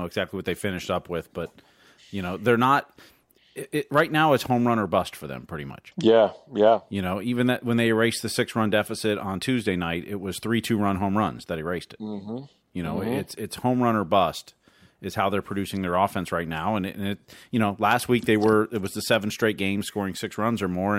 know exactly what they finished up with, but you know, they're not it, it, right now it's home run or bust for them pretty much. Yeah, yeah. You know, even that when they erased the 6-run deficit on Tuesday night, it was 3 2-run home runs that erased it. Mm-hmm. You know, mm-hmm. it's it's home run or bust is how they're producing their offense right now. And it, and it, you know, last week they were it was the seven straight games scoring six runs or more,